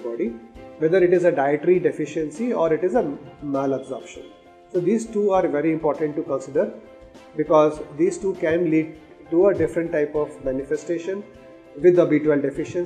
body whether it is a dietary deficiency or it is a malabsorption. So these two are very important to consider because these two can lead to a different type of manifestation with the B12 deficiency